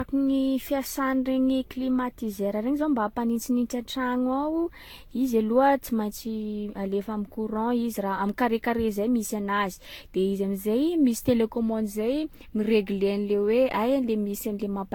gny fiasan’regny climatiseur regny zao mba hampanintsinintsy an-tragno ao: izy aloha tsy maintsy alefa am'courant izy ra- am'carré carré zay misy anazy. De izy am’zay misy télécommande zay miregle an’le hoe aia le misy an’le